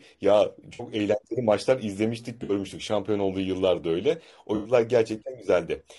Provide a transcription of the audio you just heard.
Ya çok eğlenceli maçlar izlemiştik, görmüştük. Şampiyon olduğu yıllar da öyle. O yıllar gerçekten güzeldi.